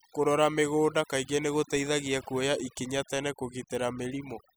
Kũrora mũgũnda kaingĩ nĩ gũteithagia kũoya ĩkinya tene kũgitĩra mĩrimũ.